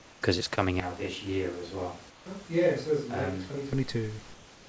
because it's coming out this year as well. Uh, yeah, it says late um, 2022.